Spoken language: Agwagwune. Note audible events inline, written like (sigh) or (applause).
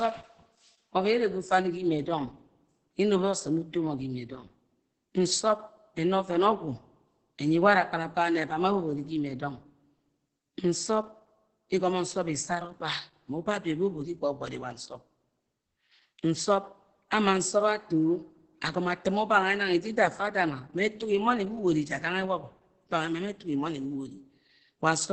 wa oven yẹ ere ya ufami ga lime dong tẹ enobẹ ye ọsou utọ. mọ ga lime dọng, nsop ẹma ọven ọgwu enyi warẹ akpan akpa ameba ma bebori ga lime dọng nsop-igo̱ma nsop isara uba. ma uba abi ye bebori gbọgbori gwud wa nsọp nsọp, ama nsọp nsọp ato-agoma atɨm uba nwe, mang idida afa da ma ma etuk imory-e-wuwori ya gang nule ẹurọbe (unintelligible) wa nsọp